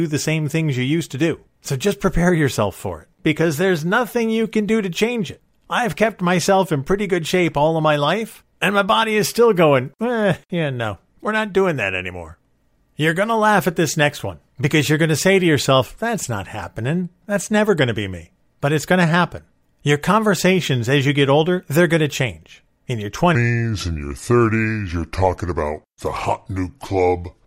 the same things you used to do. So, just prepare yourself for it because there's nothing you can do to change it. I've kept myself in pretty good shape all of my life, and my body is still going, eh, yeah, no, we're not doing that anymore. You're going to laugh at this next one because you're going to say to yourself, that's not happening. That's never going to be me. But it's going to happen. Your conversations as you get older, they're going to change in your 20s, in your 30s, you're talking about the hot new club.